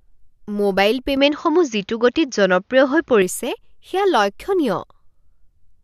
Mobile পে'মেণ্টসমূহ যিটো গতিত জনপ্ৰিয় হৈ পৰিছে সেয়া লক্ষণীয়।